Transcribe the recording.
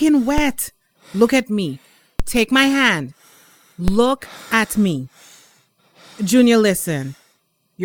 wet. Look at me. Take my hand. Look at me. Junior, listen. You're